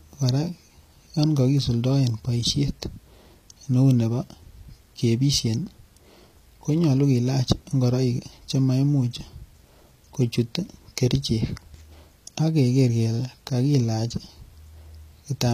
kora yon kakisuldaen boisiet neu nebo kebisyen ko nyolu kilach ngoroik Che maimuch kochut kerichek ak keger kele kakilach